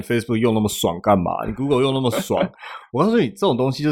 Facebook 用那么爽干嘛？你 Google 用那么爽？我告诉你，这种东西就